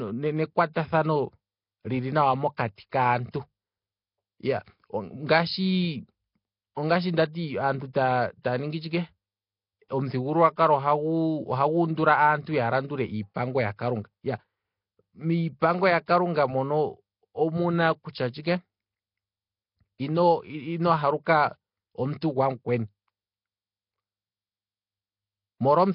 nekwata thano lili nawa mokati kaantu, ongashi ndati aantu taa ningi tshike omuthigululwa kalo ohagu undula aantu ya landule iipango yakalunga, miipango yakalunga mono omuna kutya tshike, ino- ino haluka omuntu gwamukweni, molwa